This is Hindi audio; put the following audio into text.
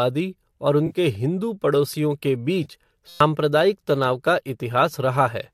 आबादी और उनके हिंदू पड़ोसियों के बीच सांप्रदायिक तनाव का इतिहास रहा है।